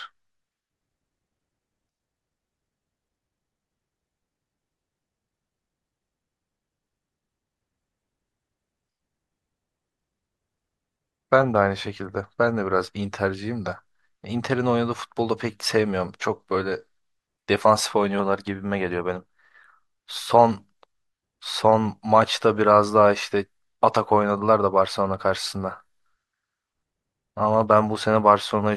Ben de aynı şekilde. Ben de biraz Inter'ciyim de. Inter'in oynadığı futbolda pek sevmiyorum. Çok böyle defansif oynuyorlar gibime geliyor benim. Son son maçta biraz daha işte atak oynadılar da Barcelona karşısında. Ama ben bu sene Barcelona'yı